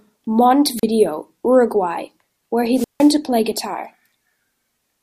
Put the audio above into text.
Montevideo, Uruguay, where he to play guitar.